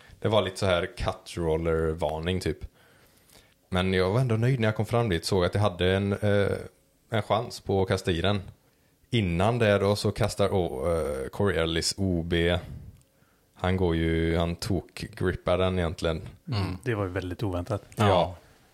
Det var lite så här cut varning typ. Men jag var ändå nöjd när jag kom fram dit. Såg att jag hade en, eh, en chans på att kasta i den. Innan det då så kastar oh, eh, Corellis OB han går ju, han tok grippar den egentligen. Mm. mm. Det var ju väldigt oväntat. Ja.